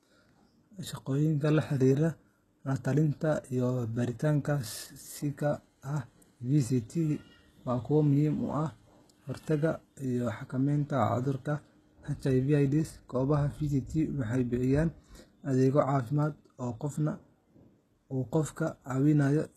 Shaqooyinka la xiriira la-talinta iyo baaritaanka siika ah VCT) waa kuwo muhiim u ah ka hortagga iyo xakamaynta cudurka HIV/AIDSka. Goobaha VCTga waxay bixiyaan adeegyo caafimaad oo qofka ka caawinaya